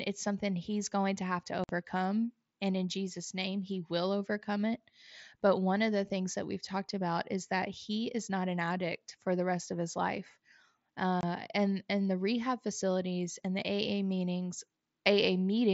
it's something he's going to have to overcome. And in Jesus' name, he will overcome it. But one of the things that we've talked about is that he is not an addict for the rest of his life. Uh, and and the rehab facilities and the AA meetings, AA meetings,